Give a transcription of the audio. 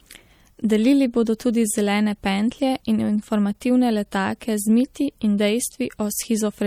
Delili bodo tudi zelene pentlje in informativne letake z miti in dejstvi o shizofreniji